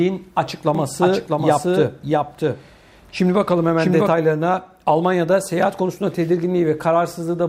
edin açıklaması yaptı. Şimdi bakalım hemen detaylarına. Almanya'da seyahat konusunda tedirginliği ve kararsızlığı da